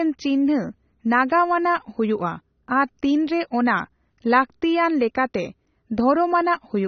ᱪᱤᱱᱦᱟᱹ ᱱᱟᱜᱟᱢᱟᱱᱟᱜ ᱦᱳᱭᱳᱜᱼᱟ ᱟᱨ ᱛᱤᱱᱨᱮ ᱚᱱᱟ ᱞᱟᱠᱛᱤᱭᱟᱱ ᱞᱮᱠᱟᱛᱮ ᱫᱷᱚᱨᱚᱢᱟᱱᱟᱜ